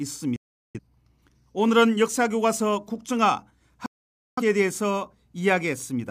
있습니다. 오늘은 역사교과서 국정화 학정고시에 대해서 이야기했습니다.